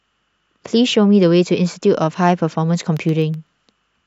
please show me the way to Institute of High Performance Computing